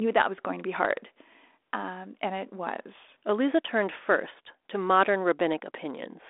knew that was going to be hard. Um, and it was. Aliza turned first to modern rabbinic opinions.